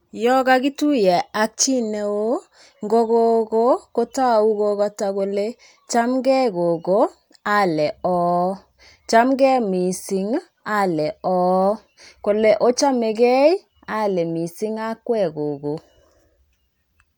Yo kakituiye ak chi neo, ngo gogo kotou kokoto kole chamge gogo, ale ooh, chamge mising ale ooh, kole ochamegei? ale mising akwek gogo.